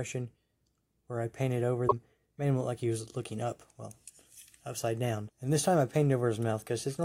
where I painted over them, made him look like he was looking up, well, upside down. And this time I painted over his mouth, because his